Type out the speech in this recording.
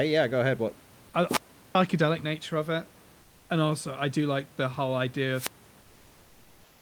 yeah, go ahead. What I, psychedelic nature of it, and also I do like the whole idea